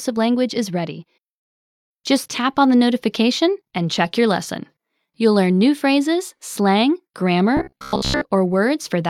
of language is ready. Just tap on the notification and check your lesson. You'll learn new phrases, slang, grammar, culture, or words for